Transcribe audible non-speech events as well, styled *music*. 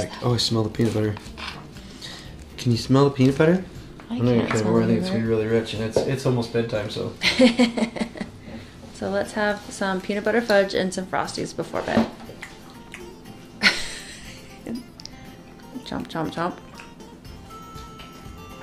Oh, I smell the peanut butter. Can you smell the peanut butter? I, I can't smell I think it's going to be really rich, and it's, it's almost bedtime, so. *laughs* so let's have some peanut butter fudge and some Frosties before bed. *laughs* chomp, chomp, chomp.